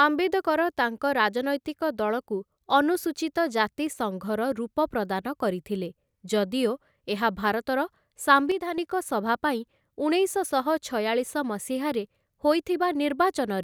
ଆମ୍ବେଦକର ତାଙ୍କ ରାଜନୈତିକ ଦଳକୁ ଅନୁସୂଚୀତ ଜାତି ସଙ୍ଘର ରୂପ ପ୍ରଦାନ କରିଥିଲେ, ଯଦିଓ ଏହା ଭାରତର ସାମ୍ବିଧାନିକ ସଭାପାଇଁ ଉଣେଇଶଶହ ଛୟାଳିଶ ମସିହାରେ ହୋଇଥିବା ନିର୍ବାଚନରେ